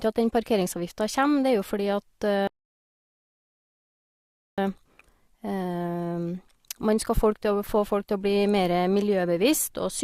til at den parkeringsvgifta kjem, det er jo fordi at man skal folk til å få folk til å bli mere miljøbevisst og